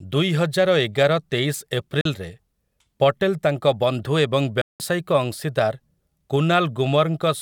ଦୁଇହଜାର ଏଗାର ତେଇଶ ଏପ୍ରିଲରେ, ପଟେଲ୍ ତାଙ୍କ ବନ୍ଧୁ ଏବଂ ବ୍ୟବସାୟିକ ଅଂଶୀଦାର କୁନାଲ୍ ଗୁମର୍‌ଙ୍କ